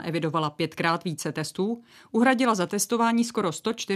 evidovala pětkrát více testů, uhradila za testování skoro 140